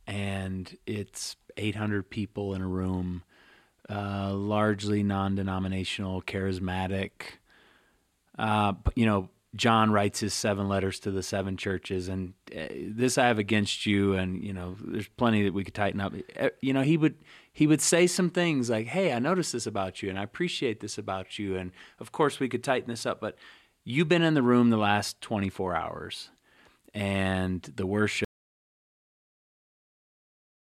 and it's 800 people in a room uh, largely non-denominational, charismatic. Uh, you know, John writes his seven letters to the seven churches, and uh, this I have against you. And you know, there's plenty that we could tighten up. You know, he would he would say some things like, "Hey, I noticed this about you, and I appreciate this about you." And of course, we could tighten this up, but you've been in the room the last 24 hours and the worship,